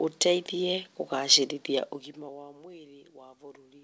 ũteithie kũgacĩrithia ũgima wa mwĩrĩ wa bũrũri.